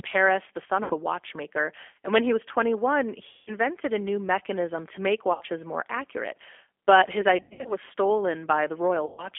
Paris, the son watchmaker, and when he was 21, he invented a new mechanism to make watches more accurate. But his idea was stolen by the royal